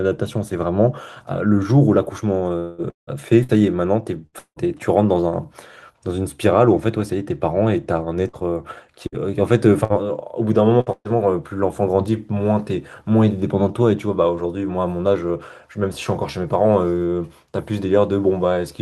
adaptation, c'est vraiment euh, le jour où l'accouchement euh, a fait, ça y est, maintenant, t'es, enfin, t'es, tu rentres dans un dans une spirale où en fait ouais ça y est t'es parent et t'as un être euh, qui est euh, qui, en fait euh, enfin au bout d'un moment forcément euh, plus l'enfant grandit moins t'es moins il est dépendant de toi et tu vois bah aujourd'hui moi à mon âge euh, je- même si je suis encore chez mes parents euh, t'as plus ce délire de bon bah est-ce qu'il